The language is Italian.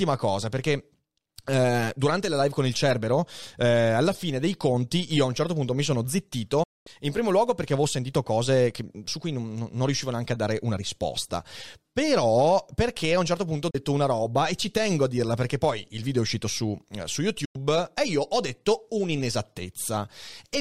cosa, perché eh, durante la live con il Cerbero, eh, alla fine dei conti, io a un certo punto mi sono zittito, in primo luogo perché avevo sentito cose che, su cui non, non riuscivo neanche a dare una risposta. Però perché a un certo punto ho detto una roba e ci tengo a dirla perché poi il video è uscito su, eh, su, YouTube e io ho detto un'inesattezza e